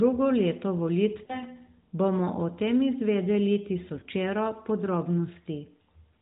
drugo leto volitve, bomo o tem izvedeli tisočero podrobnosti.